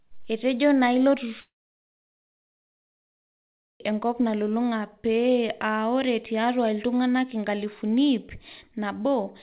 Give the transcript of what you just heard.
etejo naa ilo turrur enkop nalulung'a pee aa ore tiatua iltung'anak inkalifuni ip nabo